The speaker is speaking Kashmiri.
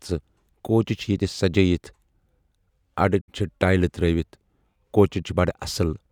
رٔژٕ، کوچہِ چھِ ییٚتہِ سجٲیِتھ، أڈٕ چھِ ٹایلہٕ ترٛٲیِتھ، کوچن چھُ بڈٕ اصل